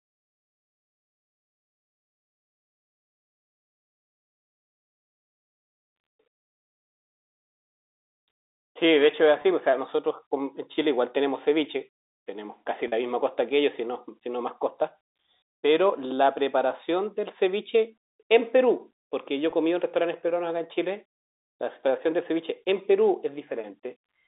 Sí, de hecho es así, o sea, nosotros con- en Chile igual tenemos ceviche, tenemos casi la misma costa que ellos, si no, si no más costa, pero la preparación del ceviche en Perú, porque yo comí en restaurantes peruanos acá en Chile, la preparación del ceviche en Perú es diferente.